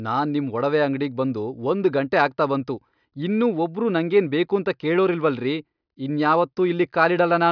ನಾನ್ ನಿಮ್ ಒಡವೆ ಅಂಗ್ಡಿಗ್ ಬಂದು ಒಂದ್ ಗಂಟೆ ಆಗ್ತಾ ಬಂತು, ಇನ್ನೂ ಒಬ್ರೂ ನಂಗೇನ್ ಬೇಕೂಂತ ಕೇಳೋರಿಲ್ವಲ್ರೀ! ಇನ್ಯಾವತ್ತೂ ಇಲ್ಲಿಗ್ ಕಾಲಿಡಲ್ಲ